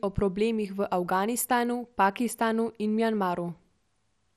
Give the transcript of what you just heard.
o problemih v Afganistanu, Pakistanu in Mjanmaru.